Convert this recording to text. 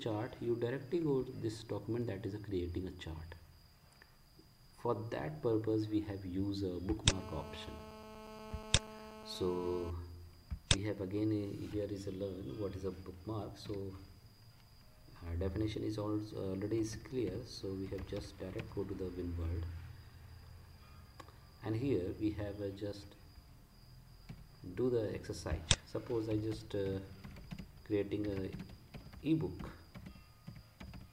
chart you directly go to this document that is creating a chart for that purpose we have used a bookmark option so we have again a, uh, here is a learn what is a bookmark so uh, definition is also already is clear so we have just direct go to the WinWord and here we have uh, just do the exercise suppose I just uh, creating a ebook